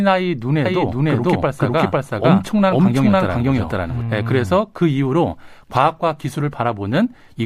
어린아이 눈에도 그 로켓 발사가 엄청난 광경이었다라는 거죠. 예, 음. 예, 그래서 그 이후로 과학과 기술을 바라보는 이